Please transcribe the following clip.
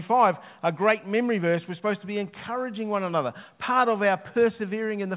25, a great memory verse. We're supposed to be encouraging one another. Part of our persevering in the